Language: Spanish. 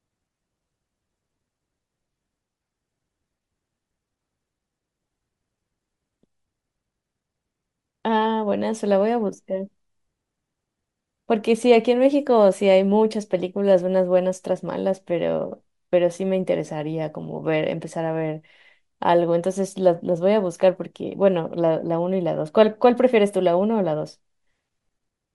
Ah, buena, se la voy a buscar. Porque sí, aquí en México sí hay muchas películas, unas buenas, otras malas, pero, pero sí me interesaría como ver, empezar a ver algo. Entonces las, las voy a buscar porque, bueno, la, la uno y la dos. ¿Cuál, cuál prefieres tú, la uno o la dos?